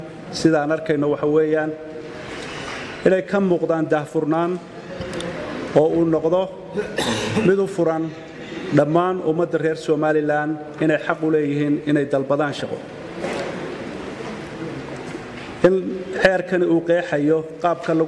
sida arkayno waxa weeyaan inay ka muuqdaan daahfurnaan oo uu noqdo mid u furan dhammaan ummadda reer somalilan inay xaq u leeyihiin inay dalbadaan shaqo in xeerkani uu qeexayo qaabka lagu